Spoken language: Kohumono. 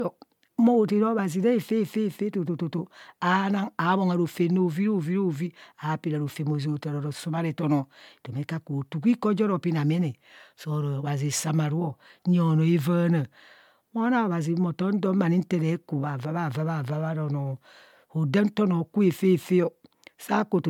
ọ, humo hothạrạ obhazi re hefefe, tututu aanang abhongha rotem rovirovi rovi, aapina rofem ozạ otharao osumarethen o etoma ekakubho, otuu gwika ojo ro pina menee, sọọ aro obhazi samarou nyeng onoo avaana. Mona obhazi moo tomdo ma ni nte re ku bhava bhava ara nọọ, hodam nto onọọ oku hafafe ọ. Saa ku